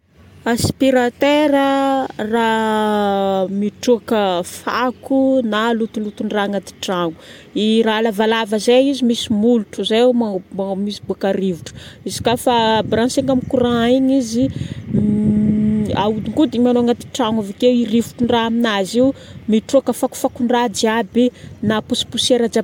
Aspiratera, raha mitroka fako na lotoloton-draha agnaty tragno. I raha lavalava zay izy misy molotro zay mo bo- misy boka rivotra. Izy ka fa brancher-nao amin'ny courant igny izy, ahodikodigny ao agnaty tragno avakeo io rivotran-draha aminazy io, mitroka fakofakon-draha jiaby na poussipoussière jiaby